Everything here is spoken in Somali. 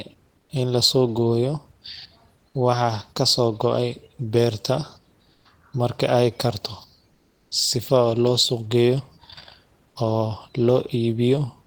in la so gooyo. Waxaa ka soo go'ay beerta marka ay karto sifo loo suqeyo oo loo iibiyo